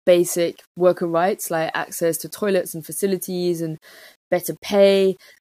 basic worker rights like access to toilets and facilities and better pay,